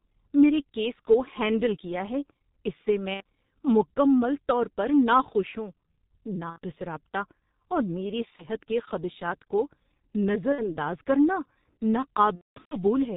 میرے کیس کو ہینڈل کیا ہے اس سے میں مکمل طور پر ناخوش ہوں۔ ناقص رابطہ اور میری صحت کے خدشات کو نظر انداز کرنا ناقابل قبول ہے۔